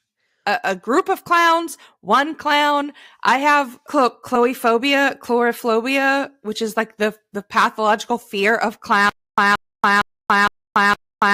a, a group of clowns, one clown. I have clo- chloephobia, chlorophobia, which is like the the pathological fear of clowns.